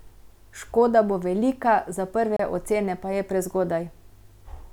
Škoda bo velika, za prve ocene pa je prezgodaj.